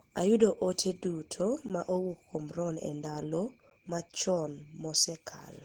Ayudo ote duto ma owuok kuom Ron e ndal matocn mokekalo.